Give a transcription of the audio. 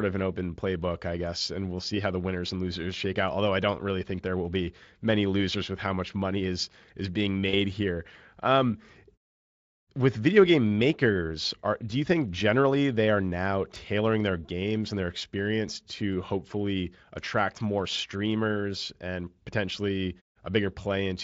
of an open playbook, I guess, and we'll see how the winners and losers shake out. Although I don't really think there will be many losers with how much money is is being made here. Um, with video game makers are do you think generally they are now tailoring their games and their experience to hopefully attract more streamers and potentially a bigger play into